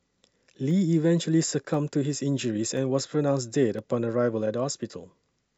Lee eventually succumbed to his injuries and was pronounced dead upon arrival at the hospital